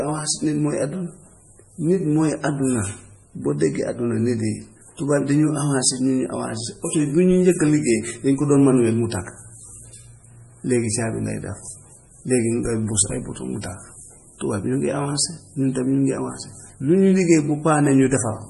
avancer nit mooy àdduna. Nit mooy àdduna, boo déggee àdduna nit yi, tubaab dañu avancer ñun ñu avancer. oto yi bu ñu njëkk a liggéey dañ ko doon manuel mu tàkk, léegi caabi ngay def léegi nga bus ay button mu tàkk, tubaab yi ñu ngi avancer ñun tam ñu ngi avancer, lu ñu liggéey bu paanee ñu defar ko.